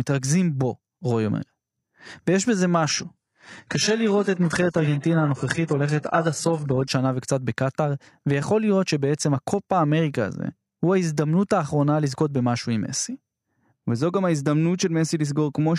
ומתרכזים בו, רוי אומר. ויש בזה משהו. קשה לראות את נבחרת ארגנטינה הנוכחית הולכת עד הסוף בעוד שנה וקצת בקטאר, ויכול להיות שבעצם הקופה אמריקה הזה, הוא ההזדמנות האחרונה לזכות במשהו עם מסי. וזו גם ההזדמנות של מסי לסגור כמו